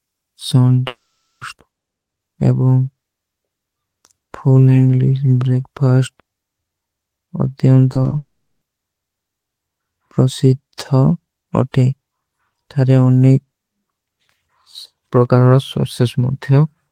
ସନ୍ଟୀ। ରୂସ୍ଟ ଔର full English breakfast ଵିଶଵେରେ। ଖାଦ୍ଯାରୋଂ ଵିଶଵେରେ କିଛୀ କୋହୀ ପାରେବା।